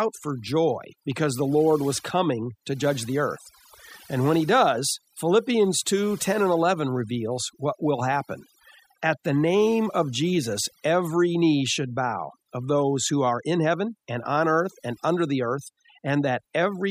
for joy because the Lord was coming to judge the earth. And when he does, Philippians 2 10 and 11 reveals what will happen. At the name of Jesus, every knee should bow of those who are in heaven and on earth and under the earth, and that every